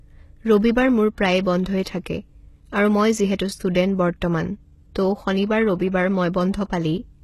ৰবিবাৰ মোৰ প্ৰায়ে বন্ধয়ে থাকে আৰু মই যিহেতু ষ্টুডেন্ট বৰ্তমান ত' শনিবাৰ ৰবিবাৰ মই বন্ধ পালেই